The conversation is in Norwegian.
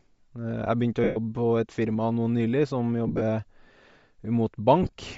Jeg begynte jobbe på et firma nå nylig som jobber imot bank.